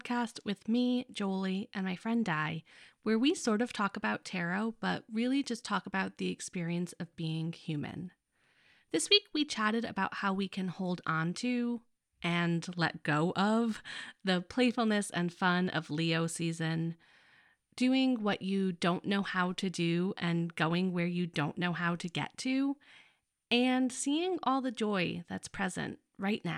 podcast with me, Joeli, and my friend Di, where we sort of talk about tarot, but really just talk about the experience of being human. This week, we chatted about how we can hold on to and let go of the playfulness and fun of Leo season, doing what you don't know how to do and going where you don't know how to get to, and seeing all the joy that's present right